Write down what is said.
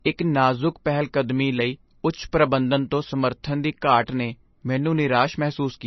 ਇੱਕ ਨਾਜ਼ੁਕ ਪਹਿਲਕਦਮੀ ਲਈ ਉੱਚ ਪ੍ਰਬੰਧਨ ਤੋਂ ਸਮਰਥਨ ਦੀ ਘਾਟ ਨੇ ਮੈਨੂੰ ਨਿਰਾਸ਼ ਮਹਿਸੂਸ